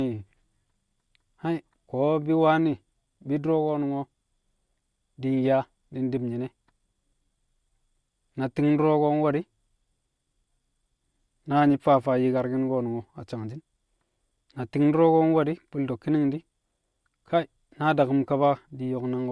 ai, ko̱ bi̱ wane, bi̱ du̱ro̱ ko̱nu̱ngo̱, di̱ nyaa di̱ ndi̱b nyi̱nẹ. Na ti̱ng du̱ro̱ ko̱ nwe̱ di̱, na nyi̱ faa faa yi̱karki̱n ko̱nu̱ngo̱ a sangshi̱n. Na ti̱ng du̱ro̱ ko̱ nwẹ di̱ bu̱lto̱ ki̱ni̱ng di̱, kai, na daku̱m kaba di̱ nyo̱k nang